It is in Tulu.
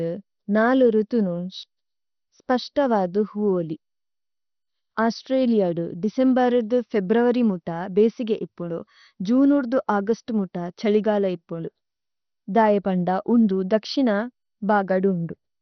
നാലു രുതുനു സ്പശ്തവദു ഹുഓലി। ഔസ്ത്രലിഅ ദു ദിസേമ്ബരിദു ഫേബ്രുഅരി മുത്ത ബേസിഗേ ഇപ്പുനു। ജുനുര്ദു അഗുസ്തു മുത്ത ഛലിഗാല ഇപ്പുനു। ദയപന്ദ ഉന്ദു ദക്ശിന ബഗദു ഉന്ദു।